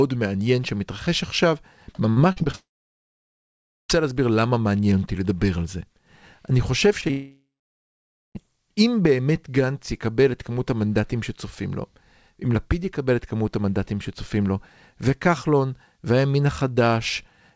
מעניין שמתרחש עכשיו, ממש בחמש רוצה להסביר למה מעניין אותי לדבר על זה. אני חושב שיש אם באמת גנץ יקבל את כמות המנדטים שצופים לו, אם לפיד יקבל את כמות המנדטים שצופים לו, וכחלון, והימין החדש,